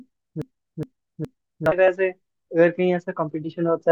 जाऊंगा ऐसे अगर कहीं ऐसा कंपटीशन होता है